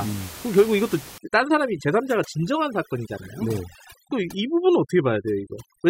음. 그럼 결국 이것도 다른 사람이 제3자가 진정한 사건이잖아요. 네. 그이 부분은 어떻게 봐야 돼요, 이거?